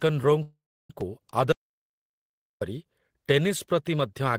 ମ୍ୟାକ୍‌ନ୍‌ରୋଙ୍କୁ ଆଦର୍ଶ କରି, ଟେନିସ୍ ପ୍ରତି ମଧ୍ୟ